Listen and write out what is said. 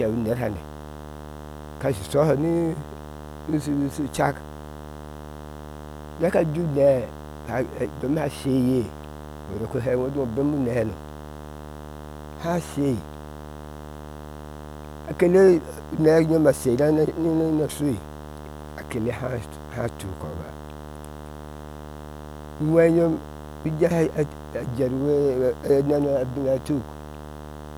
unwwehanao ha ne ka shi shɔɔ hɔɔ nu shu cak naka ju unɛɛ domin sha she ye ŋo duku ju bema unɛɛ ha nu ha shei akele unɛɛ uyom a she na shui he na tu kɔɔ ba uŋwe uyoom shuje ajer we sha nene abin atuk